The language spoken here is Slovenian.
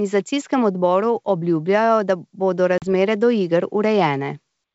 organizacijskem odboru obljubljajo, da bodo razmere do iger urejene.